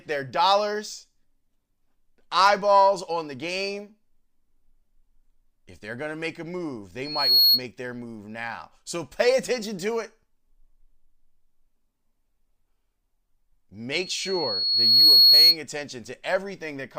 their dollars, eyeballs on the game. If they're going to make a move, they might want to make their move now. So pay attention to it. Make sure that you are paying attention to everything that